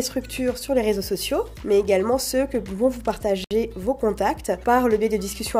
structures sur les réseaux sociaux, mais également ceux que vont vous partager vos contacts par le biais de discussions